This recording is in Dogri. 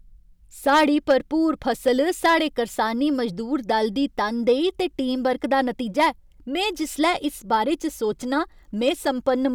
साढ़ी भरपूर फसल साढ़े करसानी मजदूर दल दी तनदेही ते टीमवर्क दा नतीजा ऐ। में जिसलै इस बारे च सोचनां, में सम्पन्न